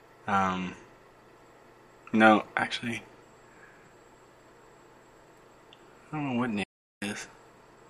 Um, no, actually, I don't know what nib is.